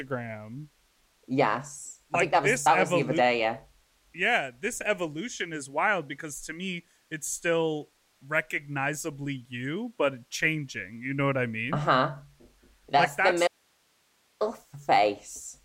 Instagram. Yes. I like think that was that evolu- the other day, yeah. Yeah, this evolution is wild because to me it's still recognizably you, but changing. You know what I mean? Uh-huh. That's, like that's the MILF face.